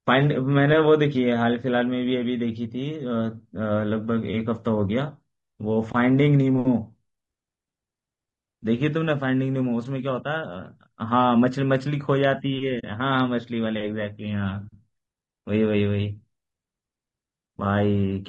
पांड मैंने वो देखी है हाल फिलहाल में भी अभी देखी थी अ, अ, लगभग एक हफ्ता हो गया वो फाइंडिंग नीमो देखी तुमने फाइंडिंग नीमो उसमें क्या होता है अ, हाँ मछली मछली खो जाती है हाँ हाँ मछली वाले एग्जैक्टली हाँ वही वही वही भाई